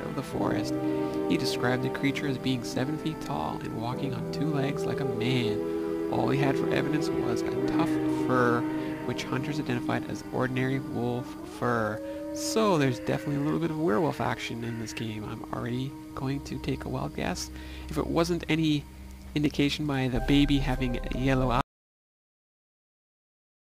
of the forest. He described the creature as being seven feet tall and walking on two legs like a man. All he had for evidence was a tough fur, which hunters identified as ordinary wolf fur. So there's definitely a little bit of werewolf action in this game. I'm already going to take a wild guess. If it wasn't any indication by the baby having yellow